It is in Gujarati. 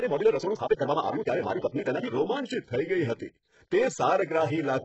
મોડ્યુલર રસોડું સ્થાપિત કરવામાં આવ્યું ત્યારે મારી પત્ની તેનાથી રોમાંચિત થઈ ગઈ હતી. તે સારગ્રાહી